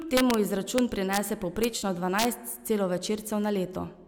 temu izračun prinese povprečno dvanajst celovečercev na leto.